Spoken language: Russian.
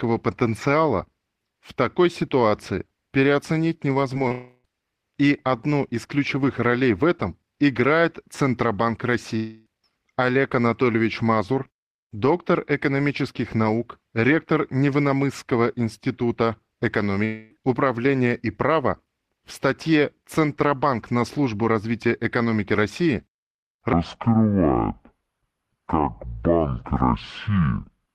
потенциала в такой ситуации переоценить невозможно. И одну из ключевых ролей в этом – играет Центробанк России. Олег Анатольевич Мазур, доктор экономических наук, ректор Невыномысского института экономики, управления и права, в статье «Центробанк на службу развития экономики России» раскрывает, как Банк России